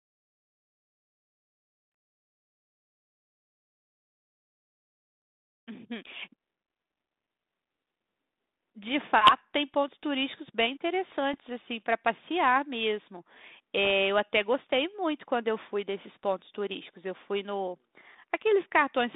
De fato, tem pontos turísticos bem interessantes, assim, para passear mesmo. É, eu até gostei muito quando eu fui desses pontos turísticos. Eu fui no... Aqueles cartões